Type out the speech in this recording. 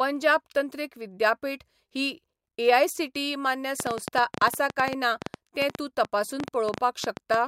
पंजाब तंत्रीक विद्यापीठ ही एआयसीटीई मान्य संस्था आसा काय ना तें तूं तपासून पळोवपाक शकता?